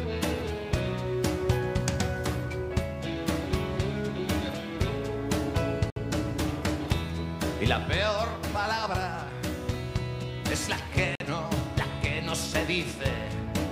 Y la peor palabra es la que no, la que no se dice.